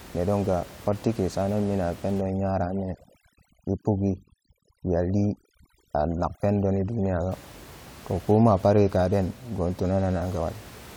nedonga fotti ke sanan minan a pendon nyaraben epugi wiyali anag pendoni duniya so to komapure kaden go tunananga